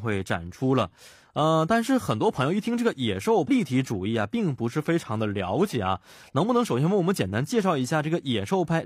会展出了。呃，但是很多朋友一听这个野兽立体主义啊，并不是非常的了解啊，能不能首先为我们简单介绍一下这个野兽派